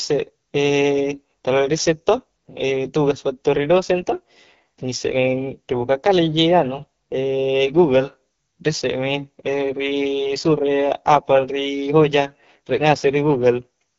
isse tala ri isse to tugas battu ri doseng to ngisse eng ri bukka kale ji anu gugel ri ise mi ri suroi apa la ri hoja riek ngasek ri gugel